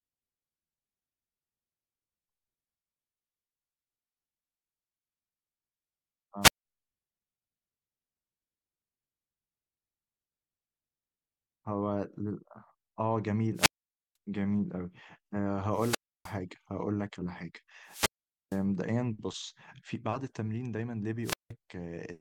فاهمك. هو لل- اه جميل جميل قوي أه هقول حاجه هقول لك على حاجه مبدئيا بص في بعد التمرين دايما ليه بيقول لك آه،